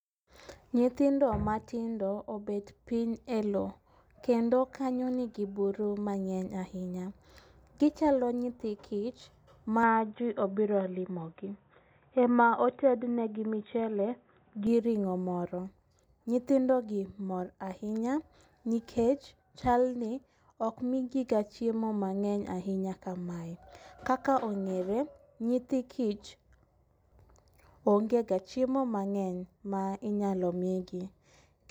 Nyithindo matindo obet piny e low kendo kanyo nigi buru mang'eny ahinya, gichalo nyithi kich ma ji obiro limogi, ema otednegi michele gi ring'o moro. Nyithindogi mor ahinya nikech chalni ok migiga chiemo mang'eny ahinya kamae, kaka ong'ere nyithi kiye ongega chiemo mang'eny ma inyalo migi